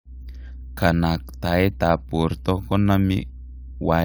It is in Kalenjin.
kanaktaetab borto konami